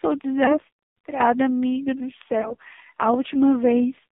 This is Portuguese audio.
sou desastrada, amiga do céu. A última vez